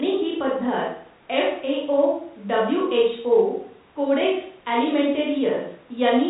आणि ही पद्धत एफएओ डब्ल्यूएचओ कोडेक्स ॲलिमेंटेरियस यांनी